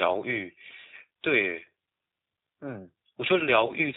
疗愈，对，嗯，我觉得疗愈这